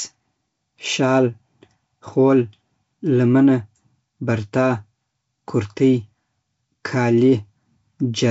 شال خول لمنه برتا کورتۍ کالي